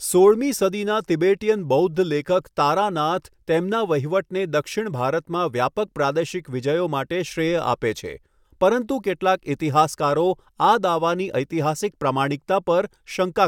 સોળમી સદીના તિબેટીયન બૌદ્ધ લેખક તારાનાથ તેમના વહીવટને દક્ષિણ ભારતમાં વ્યાપક પ્રાદેશિક વિજયો માટે શ્રેય આપે છે, પરંતુ કેટલાક ઇતિહાસકારો આ દાવાની ઐતિહાસિક પ્રામાણિકતા પર શંકા